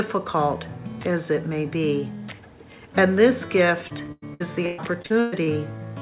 difficult as it may be. And this gift is the opportunity